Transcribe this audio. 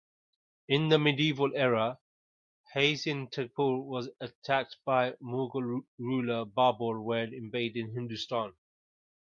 In the medieval era, Hastinapur was attacked by Mughal ruler Babur when invading Hindustan.